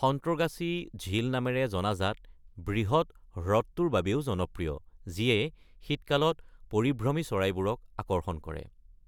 সন্ত্ৰগাছি ঝীল নামেৰে জনাজাত বৃহৎ হ্ৰদ্ৰটোৰ বাবেও জনপ্ৰিয়, যিয়ে শীতকালত পৰিভ্ৰমী চৰাইবোৰক আকৰ্ষণ কৰে।